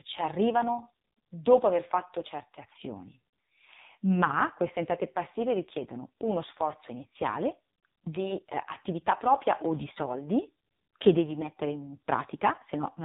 ci arrivano dopo aver fatto certe azioni ma queste entrate passive richiedono uno sforzo iniziale di eh, attività propria o di soldi che devi mettere in pratica, se no non